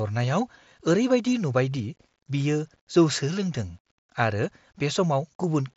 हरनायाव ओरैबायदि नुबाय दि बियो जौसो लोंदों आरो बे समाव गुबुन